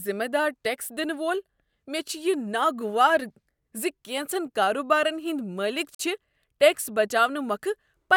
ذمہٕ دار ٹیکس دنہٕ وول، مےٚ چھ یہ ناگوار ز کینژن کاروبارن ہٕندۍ مٲلک چھ ٹیکس بچاونہٕ مۄکھٕ